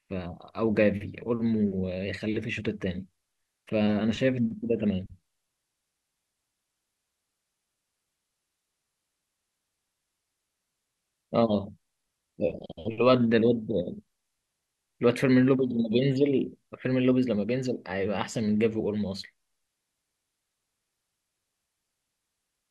ف... او جافي اولمو آه، يخليه في الشوط الثاني فانا شايف ان كده تمام اه الواد الواد الواد فيرمين لوبيز لما بينزل فيرمين لوبيز لما بينزل هيبقى احسن من جافي واولمو